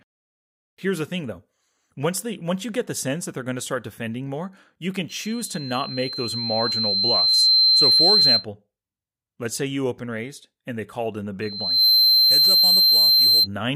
Here's the thing though. Once they once you get the sense that they're going to start defending more, you can choose to not make those marginal bluffs. So for example, Let's say you open raised and they called in the big blind. Heads up on the flop, you hold 9